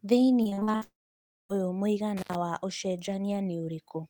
thĩni wa ũyũ mũigana wa ũcejania nĩ ũrikũ